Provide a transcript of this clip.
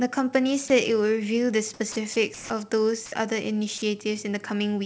the company said it would reveal the specifics of those other initiatives in the coming